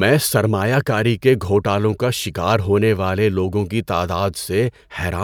میں سرمایہ کاری کے گھوٹالوں کا شکار ہونے والے لوگوں کی تعداد سے حیران